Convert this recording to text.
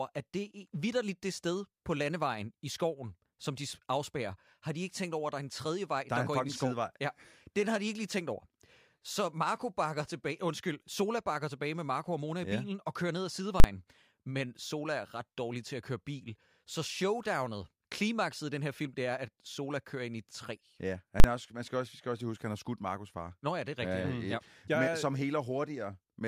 at det vidderligt det sted på landevejen i skoven, som de afspærer, har de ikke tænkt over, at der er en tredje vej, der, der går ind i skoven. Ja, den har de ikke lige tænkt over. Så Marco bakker tilbage, undskyld, Sola bakker tilbage med Marco og Mona i ja. bilen og kører ned ad sidevejen. Men Sola er ret dårlig til at køre bil. Så showdownet, klimakset i den her film, det er, at Sola kører ind i tre. Ja, han er også, man skal også, vi skal også huske, at han har skudt Markus far. Nå ja, det er rigtigt. mm. ja. ja. Men, som heler hurtigere med